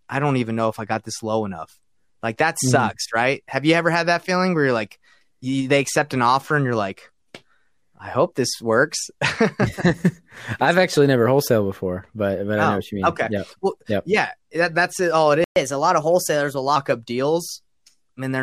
I don't even know if I got this low enough. Like that mm-hmm. sucks, mm-hmm. right? Have you ever had that feeling where you're like, you, they accept an offer and you're like, I hope this works. I've actually never wholesale before, but but oh, I know oh, what you mean. Okay. Yep. Well, yep. yeah, that, that's it. All it is. A lot of wholesalers will lock up deals, and they're